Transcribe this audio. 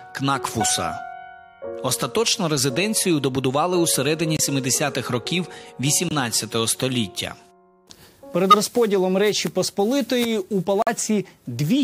Кнакфуса. Остаточно резиденцію добудували у середині 70-х років 18 го століття. Перед розподілом Речі Посполитої у палаці двічі